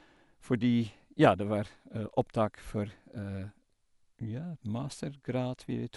Fordi, ja, det var opptak for, ja, en mastergrad, vil jeg